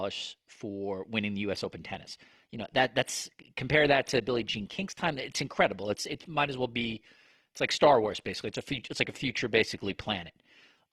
for winning the U.S. Open tennis. You know that that's compare that to Billie Jean King's time. It's incredible. It's it might as well be. It's like Star Wars basically. It's a future. It's like a future basically planet.